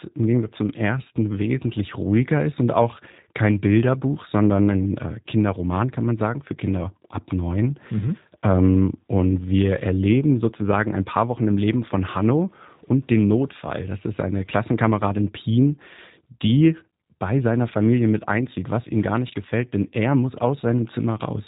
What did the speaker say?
im Gegensatz zum ersten wesentlich ruhiger ist und auch kein Bilderbuch, sondern ein äh, Kinderroman, kann man sagen, für Kinder ab neun. Mhm. Ähm, und wir erleben sozusagen ein paar Wochen im Leben von Hanno und dem Notfall. Das ist eine Klassenkameradin Pien, die bei seiner Familie mit einzieht, was ihm gar nicht gefällt, denn er muss aus seinem Zimmer raus